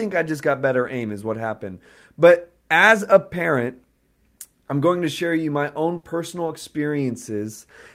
think I just got better aim, is what happened. But as a parent, I'm going to share you my own personal experiences